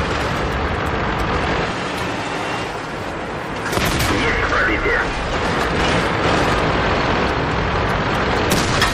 впереди.